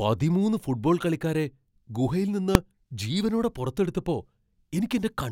പതിമൂന്ന് ഫുട്ബോൾ കളിക്കാരെ ഗുഹയിൽ നിന്ന് ജീവനോടെ പുറത്തെടുത്തപ്പോ എനിക്ക് എന്റെ